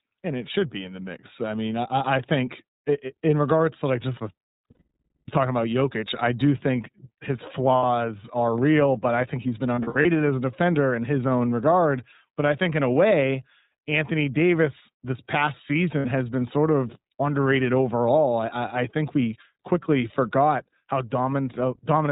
and it should be in the mix. I mean, I, I think in regards to like just the talking about Jokic. I do think his flaws are real, but I think he's been underrated as a defender in his own regard. But I think in a way, Anthony Davis this past season has been sort of underrated overall. I, I think we quickly forgot how dominant uh, dominant